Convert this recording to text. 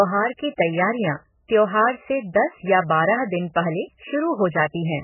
त्यौहार की तैयारियां त्यौहार से दस या बारह दिन पहले शुरू हो जाती हैं।